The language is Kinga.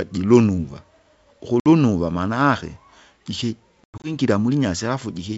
jilonuva ukulunuva maanake jiki jikwingira mulinyasi alafu